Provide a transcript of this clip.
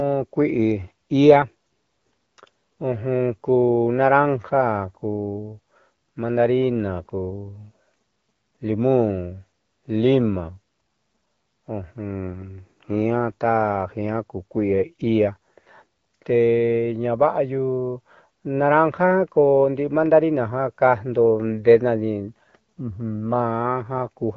Kui'i i'ia ku naranja ku mandarina ku limon kima jiiña ku kui'i i'ia te ñaa va'ayu naranja ko mandarina ja kajndo maá ja kuja